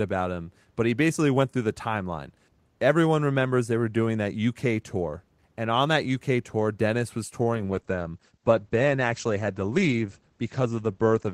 about him, but he basically went through the timeline. Everyone remembers they were doing that UK tour. And on that UK tour, Dennis was touring with them, but Ben actually had to leave because of the birth of